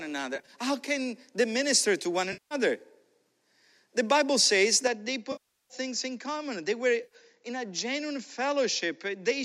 another? How can they minister to one another? The Bible says that they put things in common. They were in a genuine fellowship. They